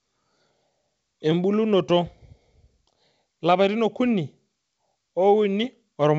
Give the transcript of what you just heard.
ebulunoto: ilapatin okuni ouni